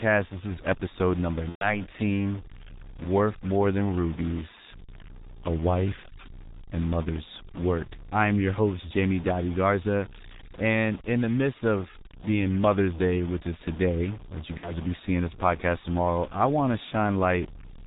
This is episode number 19 Worth More Than Rubies a wife, and mother's work. I'm your host, Jamie Dottie Garza. And in the midst of being Mother's Day, which is today, which you will be seeing this podcast tomorrow, I want to shine light